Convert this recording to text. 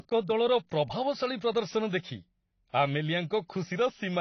ତାଙ୍କ ଦଳର ପ୍ରଭାବଶାଳୀ ପ୍ରଦର୍ଶନ ଦେଖି ଆମେଲିଆଙ୍କ ଖୁସିର ସୀମା